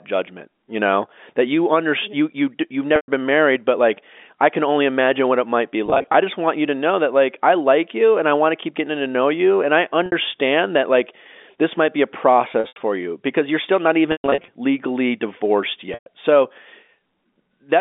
judgment. You know that you under mm-hmm. you you you've never been married, but like I can only imagine what it might be like. I just want you to know that like I like you and I want to keep getting to know you, and I understand that like this might be a process for you because you're still not even like legally divorced yet. So that's